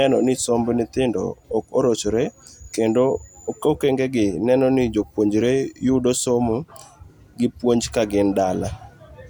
neno ni somb nyithindo ok orochre kendo okengegi neno ni jopuonjregi yudo somo gi puonj kagin dala.